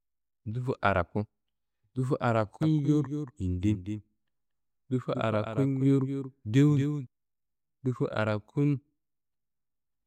Dufu araku, dufu araku n yor yindi, dufu araku n yor dewu n, dufu araku n